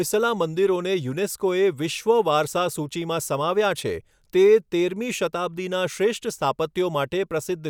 હોયસલા મંદિરોને યુનેસ્કૉએ વિશ્વ વારસા સૂચિમાં સમાવ્યાં છે, તે, તેરમી શતાબ્દિનાં શ્રેષ્ઠ સ્થાપત્યો માટે પ્રસિદ્ધ